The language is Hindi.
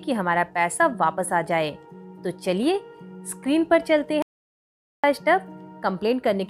कि हमारा पैसा वापस आ जाए तो चलिए स्क्रीन पर चलते बाय स्टेप कंप्लेंट करने